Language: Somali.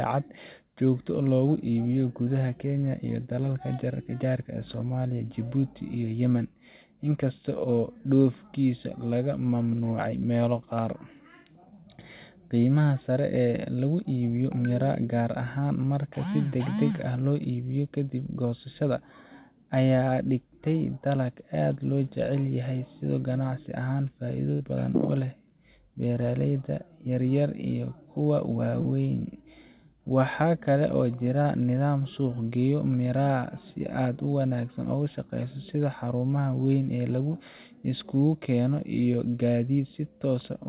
si joogto ah loogu iibiyo gudaha dalka iyo dalalka jaarka sida Somalia, Djibouti, iyo Yemen in kasta oo dhoofkiisa laga mamnuucay meelo qaar. Qiimaha sare ee lagu iibiyo miraa, gaar ahaan marka si degdeg ah loo iibiyo kadib goosashada, ayaa ka dhigtay dalag aad loo jecel yahay oo ganacsi ahaan faa’iido badan u leh beeraleyda yaryar iyo kuwa waaweynba. Waxaa kale oo jira nidaam suuq geeyo miraa si aad u wanaagsan u shaqeeya, sida xarumaha weyn ee la isugu keeno iyo gaadiid si toos ah